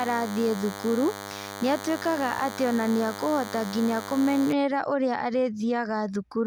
arathiĩ thukuru, nĩ atũĩkaga atĩ ona nĩ akũhota nginya kũmenerara ũrĩa arĩthiaga thukuru,